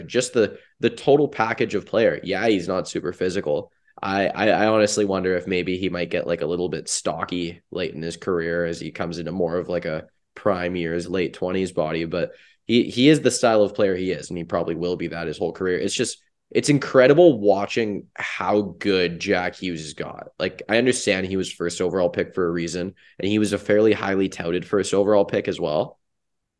just the the total package of player yeah he's not super physical I, I, I honestly wonder if maybe he might get like a little bit stocky late in his career as he comes into more of like a prime years late 20s body but he he is the style of player he is and he probably will be that his whole career it's just it's incredible watching how good Jack Hughes has got. Like, I understand he was first overall pick for a reason, and he was a fairly highly touted first overall pick as well.